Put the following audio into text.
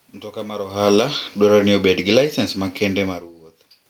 Mtoka mar ohala dwarore ni obed gi lisens makende mar wuoth.